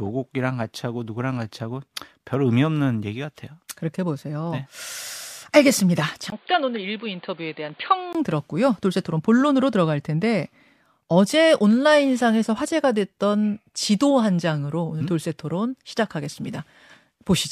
조국이랑 같이 하고 누구랑 같이 하고 별 의미 없는 얘기 같아요. 그렇게 보세요. 네. 알겠습니다. 잠깐 오늘 일부 인터뷰에 대한 평 들었고요. 둘째 토론 본론으로 들어갈 텐데 어제 온라인상에서 화제가 됐던 지도 한 장으로 오늘 음? 돌세 토론 시작하겠습니다. 보시죠.